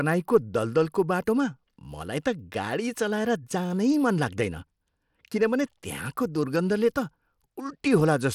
दलदलको बाटोमा मलाई त गाडी चलाएर जानै मन लाग्दैन किनभने त्यहाँको दुर्गन्धले त उल्टी होला